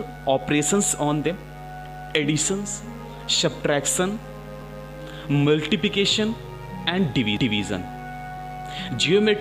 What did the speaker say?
operations on them, additions, subtraction, multiplication and division. Geometry